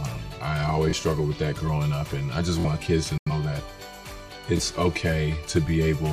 Um, I always struggled with that growing up, and I just want kids to know that it's okay to be able